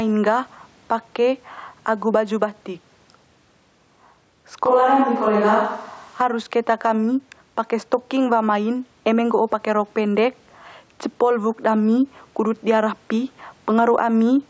mai'n gah pake agu baju batik. Sekola dami kole gah harus keta kami pake stoking wa mai'n eme nggo'o pake rok pendek cepol wuk dami kudut di'a rapi pengaru ami